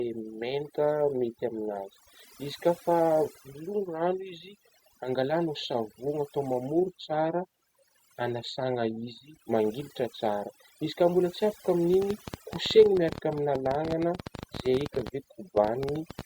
lay megnaky mainty amin'azy izy ka fa milogno ragno izy angalagnao savogny atao mamory tsara anasagna izy mangilitra tsara, izy ka mbola tsy afaka amin'igny kosehigna miaraka amin'gna lagnagna zay eka avy eo kobanigny